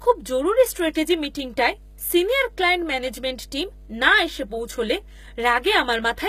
খুব জরুরি স্ট্র্যাটেজি মিটিংটায় সিনিয়র ক্লায়েন্ট ম্যানেজমেন্ট টীম না এসে পৌঁছলে রাগে আমার মাথায়